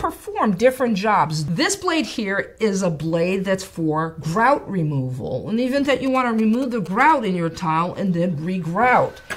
perform different jobs. This blade here is a blade that's for grout removal. In the event that you want to remove the grout in your tile and then regrout.